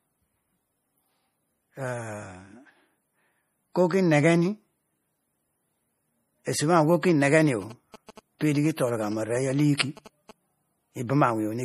kol kineghemi esiobho aroi, ughool kineghe niobho peedi kitolugha nariooy aliky ibaroawony obho